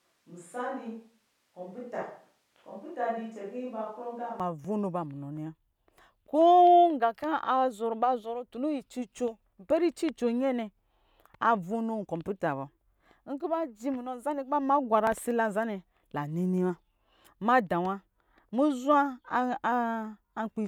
misali cɔmputa, cɔmputa adicɛ ki ba krɔ ga ma vɔno munɔ nɛ wa ko ga kɔ a ba zɔrɔ icica nyɛnɛ, avono ncɔmputa bɔ nki ba ji munɔ nza nɛ ki ba ma gwara sila nmzanɛ lan ni ni wa, mada nwa, muzwa ankpiso